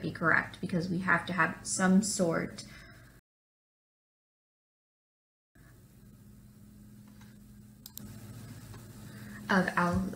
be correct because we have to have some sort of al